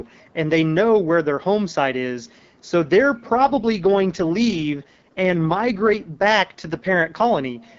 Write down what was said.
and they know where their home site is. So they're probably going to leave and migrate back to the parent colony,